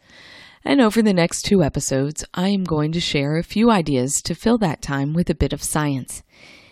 And over the next two episodes, I am going to share a few ideas to fill that time with a bit of science.